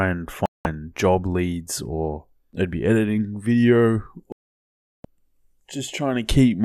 and find job leads or I'd be editing video just trying to keep